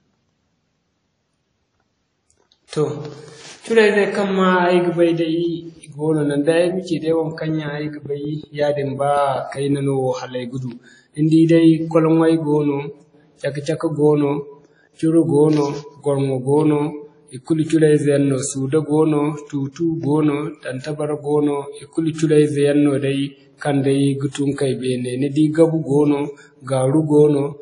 Toh Curaizey kaŋ ma ay ga bay day goono naŋ day ay ma ci day waŋkaŋ yaŋ ay ga bay yaadin ba kayna no hala ay ga du. Ni di day kwalŋay goono, Caka-caka goono, Curo goono, Gwarŋwo goono ikulu Curo izey yaŋ no. Suuda goono, Tu-tu goono, Tantabar goono, ikulu curo ize yaŋ no day kaŋ day ga tun kay beene. Ni di gabu goono, Gaaru goono,